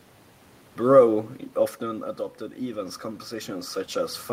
Breau often adapted Evans's compositions, such as "Funny